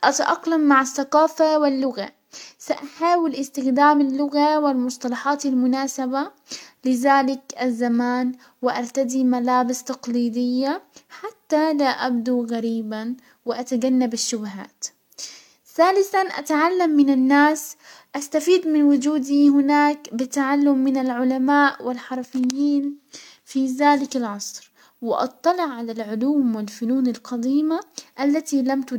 اتأقلم مع الثقافة واللغة، ساحاول استخدام اللغة والمصطلحات المناسبة لزلك الزمان وارتدي ملابس تقليدية، حتى لا ابدو غريبا واتجنب الشبهات. سالسا اتعلم من الناس استفيد من وجودي هناك بتعلم من العلماء والحرفيين في زلك العصر واطلع على العلوم والفنون القديمة التي لم